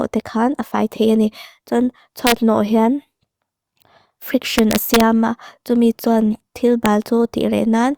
nota kan a fai trene. Tuan tuat nohean friction asiama. Tumi tuan til balto, ti re nan,